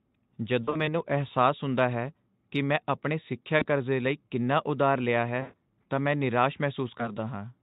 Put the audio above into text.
ਜਦੋਂ ਮੈਨੂੰ ਅਹਿਸਾਸ ਹੁੰਦਾ ਹੈ ਕਿ ਮੈਂ ਆਪਣੇ ਸਿੱਖਿਆ ਕਰਜ਼ੇ ਲਈ ਕਿੰਨਾ ਉਧਾਰ ਲਿਆ ਹੈ ਤਾਂ ਮੈਂ ਨਿਰਾਸ਼ ਮਹਿਸੂਸ ਕਰਦਾ ਹਾਂ।